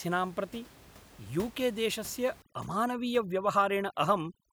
प्रति U K देशस्य अमानवीयव्यवहारेण अहम्